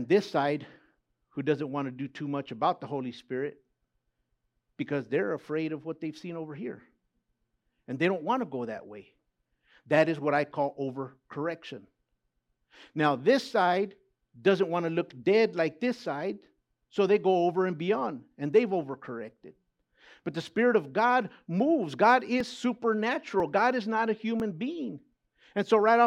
this side who doesn't want to do too much about the Holy Spirit because they're afraid of what they've seen over here. And they don't want to go that way. That is what I call overcorrection. Now, this side doesn't want to look dead like this side, so they go over and beyond, and they've overcorrected. But the Spirit of God moves. God is supernatural, God is not a human being. And so, right